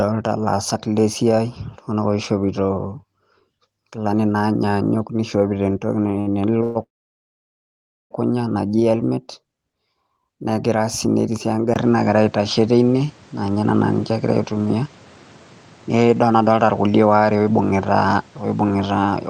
nadolita ilaasak lesiai ltunganak oishopito nkilani naanyanyuk nishopito napiki elukunya naji elmet netii sii engari nagira aitashe tine naa ninye egira aitumiyia nadolita irkulie waare loibungita orpaep netii obo